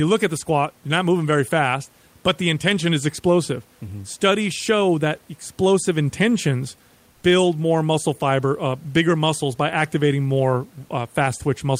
you look at the squat, you're not moving very fast, but the intention is explosive. Mm-hmm. Studies show that explosive intentions build more muscle fiber, uh, bigger muscles by activating more uh, fast twitch muscle